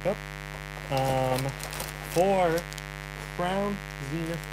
up, um, for Crown Zenith